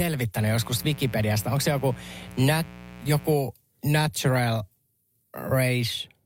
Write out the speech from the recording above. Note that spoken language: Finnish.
selvittänyt joskus Wikipediasta. Onko se joku, nat, joku natural race